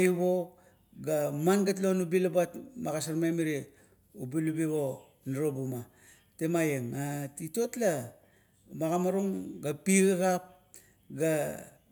kep o, gaman gat non ubi ta ime magosormeng mire ubulubup o, nirobu ma. Temaieng, a titot la magimarung pigagap ga